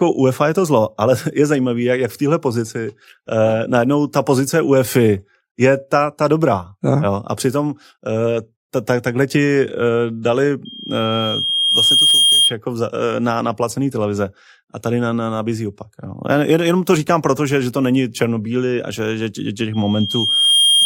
UEFA je to zlo, ale je zajímavý, jak, jak v téhle pozici eh, najednou ta pozice UEFA je ta, ta dobrá. Jo? A přitom eh, ta, ta, takhle ti eh, dali eh, vlastně tu soutěž jako vza, eh, na, na placený televize. A tady na, na, nabízí opak. Jo. jen, jenom to říkám proto, že, že to není černobíly a že, že, že těch momentů